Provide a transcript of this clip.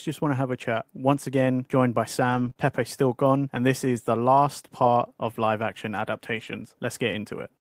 just want to have a chat. Once again, joined by Sam, Pepe still gone, and this is the last part of live action adaptations. Let's get into it.